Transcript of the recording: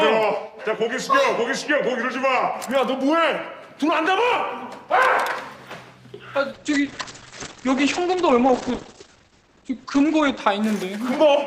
어. 자, 고개 숙여, 고개 숙여, 고개 이러지 마. 야, 너 뭐해? 둘안 잡아? 아! 아, 저기 여기 현금도 얼마 없고 금고에 다 있는데. 금고!